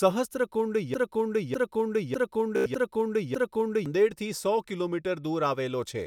સહસ્રકુંડ નાંદેડથી સો કિમી દૂર આવેલો છે.